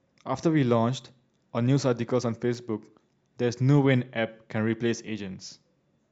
after we launched on news articles on Facebook there's no way app can replace agents